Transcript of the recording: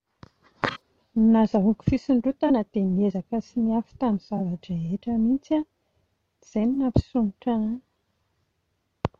Ny nahazahoako fisondrotana dia niezaka sy niafy tamin'ny zava-drehetra mihintsy aho izay no nampisondrotra anà